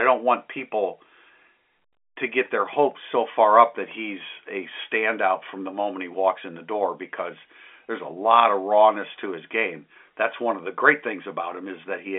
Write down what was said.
don't want people to get their hopes so far up that he's a standout from the moment he walks in the door because there's a lot of rawness to his game. That's one of the great things about him is that he